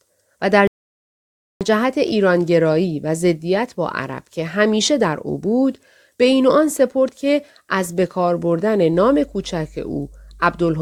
و در جهت ایرانگرایی و ضدیت با عرب که همیشه در او بود به این و آن سپرد که از بکار بردن نام کوچک او